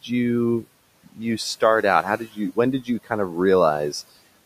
you you start out? How did you? When did you kind of realize